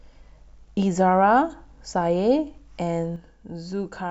Izara Syah and Zulkarnain